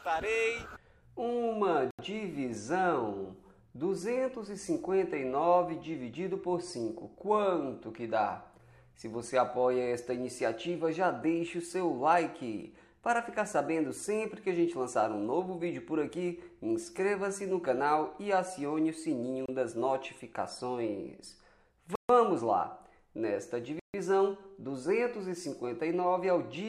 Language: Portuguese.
uma divisão 259 dividido por 5, quanto que dá? Se você apoia esta iniciativa, já deixe o seu like. Para ficar sabendo sempre que a gente lançar um novo vídeo por aqui, inscreva-se no canal e acione o sininho das notificações. Vamos lá! Nesta divisão, 259 é o